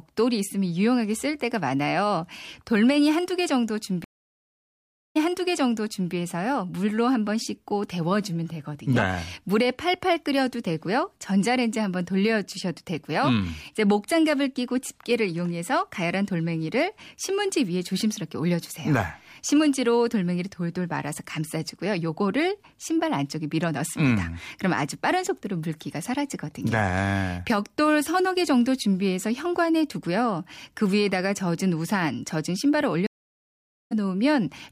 벽돌이 있으면 유용하게 쓸 때가 많아요. 돌멩이 한두 개 정도 준비해서요. 물로 한번 씻고 데워주면 되거든요. 네. 물에 팔팔 끓여도 되고요. 전자레인지 한번 돌려주셔도 되고요. 음. 이제 목장갑을 끼고 집게를 이용해서 가열한 돌멩이를 신문지 위에 조심스럽게 올려주세요. 네. 신문지로 돌멩이를 돌돌 말아서 감싸주고요. 요거를 신발 안쪽에 밀어 넣습니다. 음. 그럼 아주 빠른 속도로 물기가 사라지거든요. 네. 벽돌 서너 개 정도 준비해서 현관에 두고요. 그 위에다가 젖은 우산, 젖은 신발을 올려놓으면